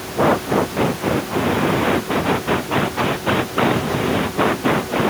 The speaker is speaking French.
Elle venait à l'aide des pauvres, des étudiants et des